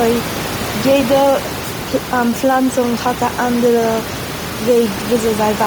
יעדער א- פלאנצונג האט א אנדערע וועג וויאזוי זיי